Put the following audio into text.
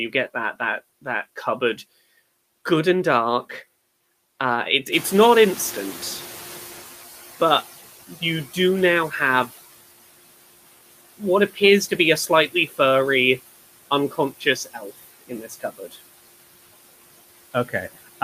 you get that that that cupboard good and dark. Uh, it's it's not instant, but you do now have what appears to be a slightly furry, unconscious elf in this cupboard. Okay,